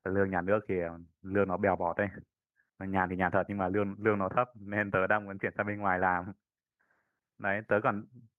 lương nhà nước thì ờ, lương nó bèo bọt ấy nhàn thì nhàn thật nhưng mà lương lương nó thấp nên tớ đang muốn chuyển sang bên ngoài làm đấy tớ còn